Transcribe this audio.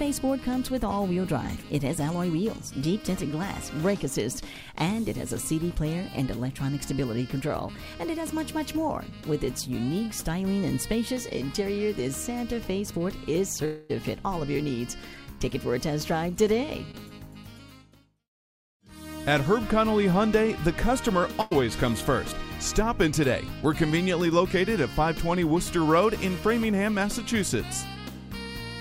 Fe Sport comes with all-wheel drive. It has alloy wheels, deep tinted glass, brake assist, and it has a CD player and electronic stability control. And it has much, much more. With its unique styling and spacious interior, this Santa Fe Sport is certain to fit all of your needs. Take it for a test drive today. At Herb Connolly Hyundai, the customer always comes first. Stop in today. We're conveniently located at 520 Worcester Road in Framingham, Massachusetts.